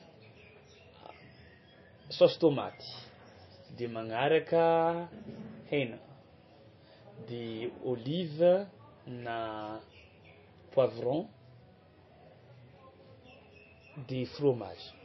a- saosy tômaty de magnaraka hena de ôliva na poivron de fromage.